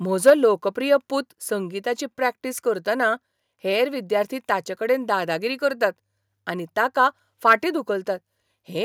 म्हजो लोकप्रिय पूत संगीताची प्रॅक्टीस करतना हेर विद्यार्थी ताचेकडेन दादागिरी करतात आनी ताका फाटीं धुकलतात हें